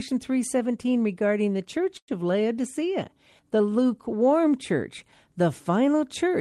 3:17 regarding the church of Laodicea, the lukewarm church, the final church